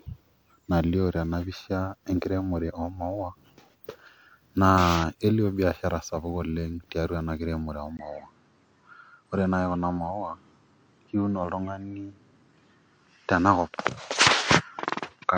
nalio teena pisha enkiremore omaua, naa kelio biashara sapuk oleng tiatua eena kiremore omaua. oore naaji kuuna maua, iun oltung'ani teena kop